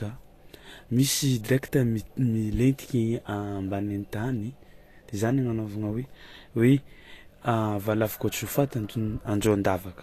misy direkta mi- milentiky ambanin'ny tany de zany agnanaovagna hoe hoe valavo kôa tsy ho faty ants- anjôn-davaka.